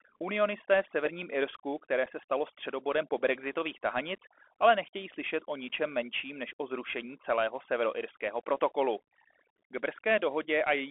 Unionisté v severním Irsku, které se stalo středobodem po brexitových tahanic, ale nechtějí slyšet o ničem menším než o zrušení celého severoirského protokolu. K brzké dohodě a jejímu